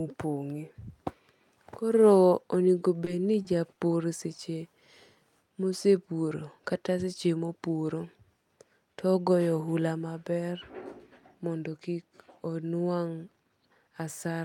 mopong'e. Koro onego bed ni japur sech mosepuro kata seche mopuro to goyo oula maber mondo kik onuang' asara